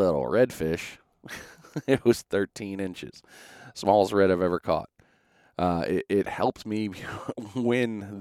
little redfish. it was 13 inches. Smallest red I've ever caught. Uh, it, it, helped me win